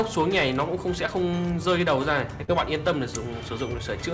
xuống nhảy nó cũng không sẽ không rơi cái đầu ra này các bạn yên tâm để dùng sử dụng để sửa chữa